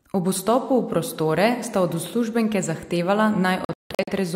Ob vstopu v prostore sta od uslužbenke zahtevala, naj odpre trezor.